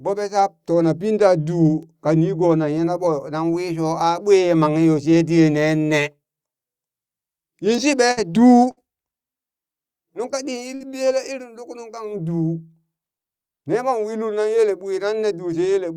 gboɓe shab to na pinta duu ka nigona yinaɓo nan wi sho a ɓwi ye mang yo sai tiye neenne yinshiɓe duu, nung katin yili biyele irin nungkang du ne mon wi lul nan yele ɓwi nan ne du she yele